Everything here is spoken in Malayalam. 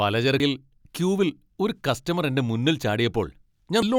പലചരക്ക് കടയിൽ ക്യൂവിൽ ഒരു കസ്റ്റമർ എന്റെ മുന്നിൽ ചാടിയപ്പോൾ ഞാൻ നല്ലോണം